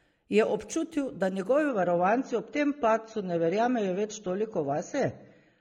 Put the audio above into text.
Je občutil, da njegovi varovanci ob tem padcu ne verjamejo več toliko vase?